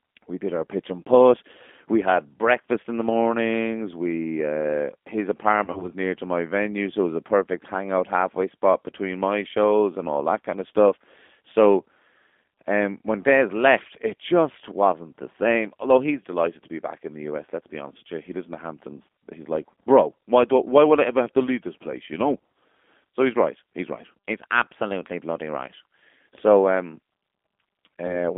We did our pitch and put. We had breakfast in the mornings. We uh, his apartment was near to my venue, so it was a perfect hangout halfway spot between my shows and all that kind of stuff. So um, when Des left, it just wasn't the same. Although he's delighted to be back in the US. Let's be honest with you. He lives in the Hamptons. He's like, bro, why do why would I ever have to leave this place? You know. So he's right. He's right. He's absolutely bloody right. So um, what